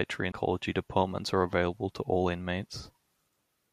and Psychology Departments are available to all inmates.